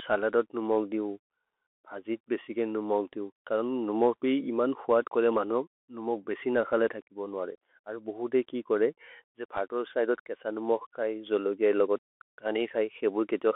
सलदत् नुमक् दिउ भजित्। बेसिगे नुमक् दिउ करम् नुमक् पे इमन् हुअत् कोरे मनो नुमक् बेसि नखले थकिबोन् वरे। अरो बहुदे कि कोरे ज फतोर् सैदोत् केस नुमक् कै जोलो गै लोगोत् कनि खै खेबुर् केते हो